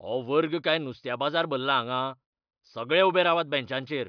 हो वर्ग काय नुस्त्या बाजार भल्ला हांगां? सगळे उबे रावात बँचांचेर!